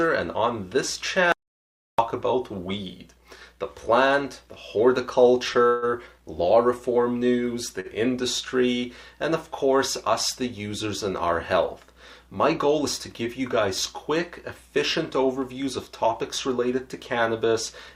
and on this channel talk about weed. The plant, the horticulture, law reform news, the industry, and of course us the users and our health. My goal is to give you guys quick, efficient overviews of topics related to cannabis